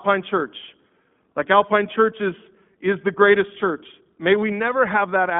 Alpine Church. Like Alpine Church is, is the greatest church. May we never have that